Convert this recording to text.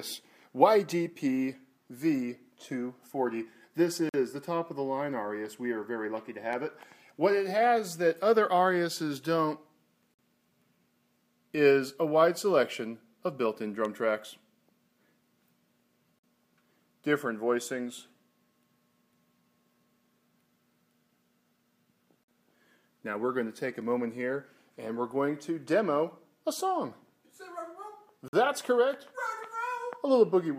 YDP V240. This is the top of the line Arius. We are very lucky to have it. What it has that other Ariuses don't is a wide selection of built in drum tracks, different voicings, Now we're going to take a moment here and we're going to demo a song. That's correct. A little boogie